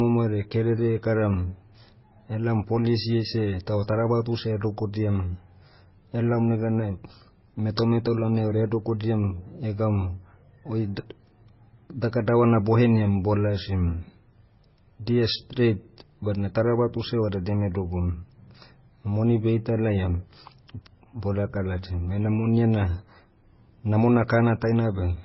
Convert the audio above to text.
momoherea kerere ekaram, elaom polisi ese toh taravatu seh edegodiam, elaom neganai, metau metau laonai vada edogodiam, egam, oi d- daka davana boheniam bolasim. Dia straight, badina taravatu seh vada deme dogom. Moni beitalaiam, borakalasim. Heina moni ena, namona kana taina beh,